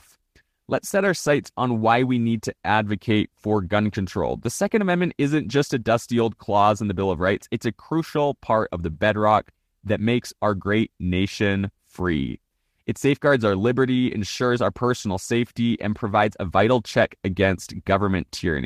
let's set our sights on why we need to advocate for gun control. The Second Amendment isn't just a dusty old clause in the Bill of Rights, it's a crucial part of the bedrock that makes our great nation free. It safeguards our liberty, ensures our personal safety, and provides a vital check against government tyranny.